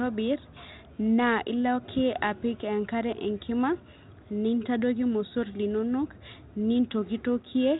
intobirr naa ilo ake apik enkare enkima, nintadoiki ilmosor linono, nintokitokie